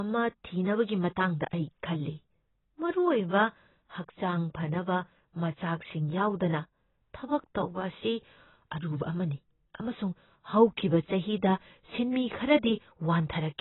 ꯑꯃ ꯊꯤꯅꯕꯒꯤ ꯃꯇꯥꯡꯗ ꯑꯩ ꯈꯜꯂꯤ ꯫ ꯃꯔꯨ ꯑꯣꯏꯕ ꯍꯛꯆꯥꯡ ꯐꯅꯕ ꯃꯆꯥꯛꯁꯤꯡ ꯌꯥꯎꯗꯅ ꯊꯕꯛ ꯇꯧꯕ ꯑꯁꯤ ꯑꯔꯨꯕ ꯑꯃꯅꯤ, ꯑꯃꯁꯨꯡ ꯍꯧꯈꯤꯕ ꯆꯍꯤꯗ ꯁꯤꯟꯃꯤ ꯈꯔꯗꯤ ꯋꯥꯟꯊꯔꯛꯈꯤ